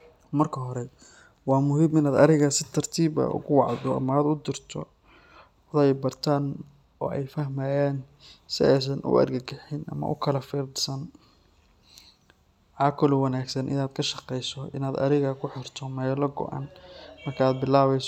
Marka hore, waa muhiim inaad ariga si tartiib ah ugu wacdo ama aad u dirto cod ay bartaan oo ay fahmaan, si aysan u argagixin ama u kala firidhsan. Waxaa kale oo wanaagsan inaad ka shaqeyso inaad ariga ku xirto meelo go’an marka aad bilaabeyso